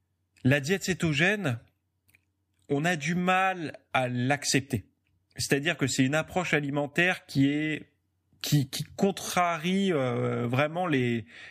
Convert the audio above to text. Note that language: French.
la diète cétogène, on a du mal à l'accepter. C'est-à-dire que c'est une approche alimentaire qui est qui, qui contrarie euh, vraiment les